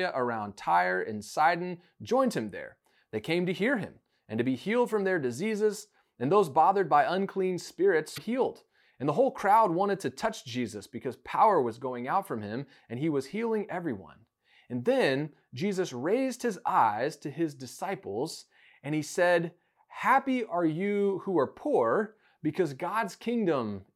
around Tyre and Sidon joined him there. They came to hear him and to be healed from their diseases, and those bothered by unclean spirits healed. And the whole crowd wanted to touch Jesus because power was going out from him and he was healing everyone. And then Jesus raised his eyes to his disciples and he said, Happy are you who are poor, because God's kingdom